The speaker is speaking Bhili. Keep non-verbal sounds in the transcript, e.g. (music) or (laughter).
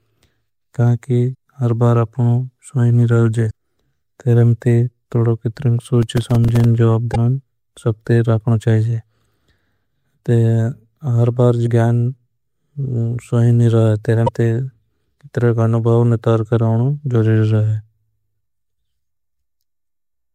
रहा है कि हर बार अपनों सोई नहीं। रहा है सब ते तोड़ो कितरें सोची समझेन जवाब देनों। सक्ते रखना चाहिए हर बार ग्यान सोई नहीं रहा है। ते कितरें (hesitation) ग्यानन बहुत नितार कराओनों। जोरिज़र रहा है।